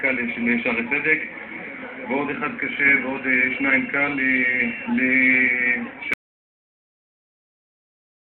קל של שערי צדק, ועוד אחד קשה ועוד אה, שניים קל אה, אה, לשערי